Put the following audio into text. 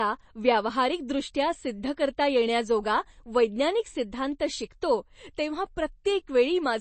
व्यावहारिकदृष्ट्या सिद्ध करता येण्याजोगा वैज्ञानिक सिद्धांत शिकतो तेव्हा प्रत्येक वेळी माझं